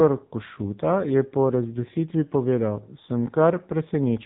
Igor Košuta je po razglasitvi povedal: 'Sem kar presenečen.